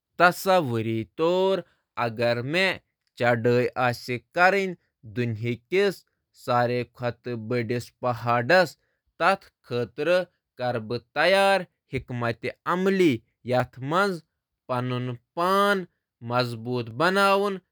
تصور کٔرِو، مےٚ چُھ زمینس پیٹھ ساروی کھوتہٕ تھود پہاڑس پیٹھ کھسُن۔ بہٕ کَرٕ اکھ منصوٗبہٕ تیار، بہٕ کَرٕ پنُن پان